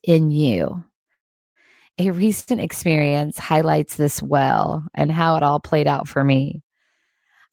in you. A recent experience highlights this well and how it all played out for me.